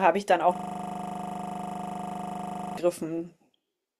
habe ich dann auch Griffen,